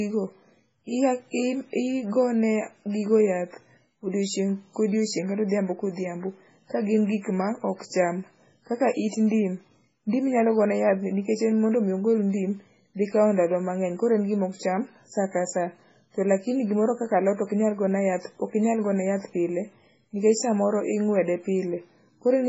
gikigo, oge ne gigo yath odieochieng' kodiochieng' kata odhiambo kodhiambo ka gin gik ma ok cham. Kaka it ndim, ndim inyalo gone yath nikech en mondo mi ogol ndim dhi kaw ndalo mang'eny koro en gima ok cham sa ka sa. To lakini gimoro kaka alot ok inyal go ne yath pile nikech samoro ing'wede pile. Koro en